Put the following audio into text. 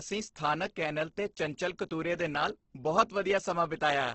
ਅਸੀਂ ਸਥਾਨਕ ਕੇਨਲ 'ਤੇ ਚੰਚਲ ਕਤੂਰੇ ਦੇ ਨਾਲ ਬਹੁਤ ਵਧੀਆ ਸਮਾਂ ਬਿਤਾਇਆ।